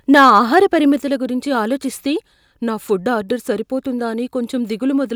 నా ఆహార పరిమితుల గురించి ఆలోచిస్తే, నా ఫుడ్ ఆర్డర్ సరిపోతుందా అని కొంచెం దిగులు